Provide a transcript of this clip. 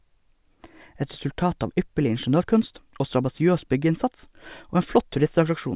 Et resultat av ypperlig ingeniørkunst og strabasiøs byggeinnsats, og en flott turistattraksjon